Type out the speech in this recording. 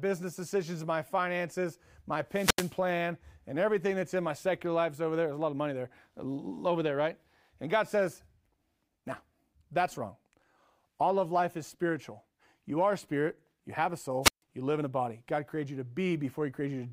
business decisions, my finances, my plan, and everything that's in my secular lives over there. There's a lot of money there, over there, right? And God says, now, that's wrong. All of life is spiritual. You are spirit, you have a soul, you live in a body. God created you to be before He created you to